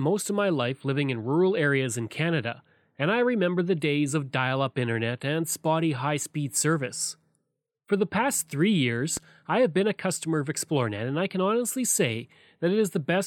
most of my life living in rural areas in Canada, and I remember the days of dial up internet and spotty high speed service. For the past three years, I have been a customer of Xplornet, and I can honestly say that it is the best